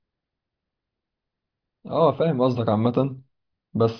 اه فاهم قصدك عامة بس